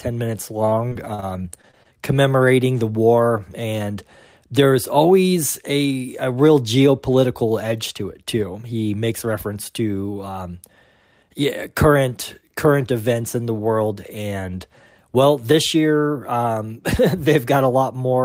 ten minutes long, um, commemorating the war, and there's always a a real geopolitical edge to it too. He makes reference to um, yeah, current current events in the world and. Well, this year um, they've got a lot more